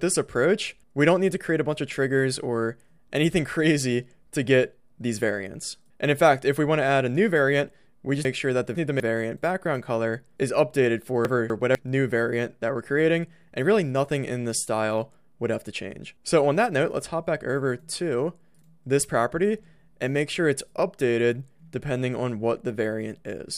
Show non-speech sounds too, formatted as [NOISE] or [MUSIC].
this approach, we don't need to create a bunch of triggers or anything [LAUGHS] crazy to get these variants. And in fact, if we want to add a new variant, we just need to make sure that the variant background color is updated for whatever new variant that we're creating, and really nothing in this style would have to change. So on that note, let's hop back over to this property and make sure it's updated depending on what the variant is.